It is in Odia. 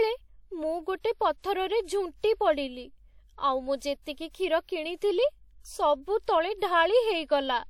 ମୁଁ ଗୋଟେ ପଥରରେ ଝୁଣ୍ଟି ପଡ଼ିଲି, ଆଉ ମୁଁ ଯେତିକି କ୍ଷୀର କିଣିଥିଲି ସବୁ ତଳେ ଢାଳିହେଇଗଲା